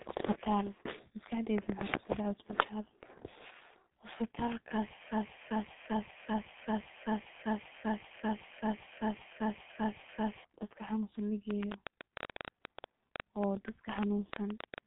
Makaxdeyda waxa kusodacaya isbatal, isbatalkas dadka xanunsan lageyo oo